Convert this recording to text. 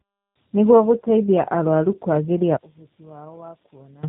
Nĩguo gũteithia arũaru kwagĩria ũhoti wao wa kuona